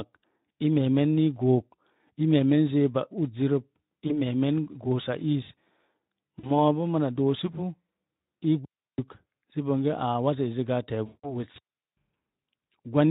i meemen ni i go̱o̱k i meemen zeba uzuri reu. i meemen goosa iis mo̱o̱ bo mo̱na doosi pu i gwentik sə boonge aa waza ezi gə a te̱e̱gu wessa gwani